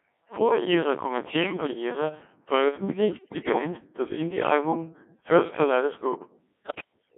Vor ihrer kommerziellen Karriere veröffentlicht die Band das Indie-Album "first kaleidoscope".